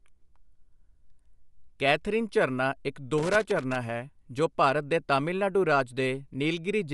Catherine ਝਰਨਾ ਇੱਕ ਦੋਹਰਾ ਝਰਨਾ ਹੈ ਜੋ ਭਾਰਤ ਦੇ ਤਾਮਿਲਨਾਡੂ ਰਾਜ ਦੇ ਨੀਲਗਿਰੀ